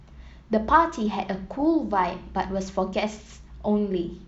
the party had a cool vibe but was for guests only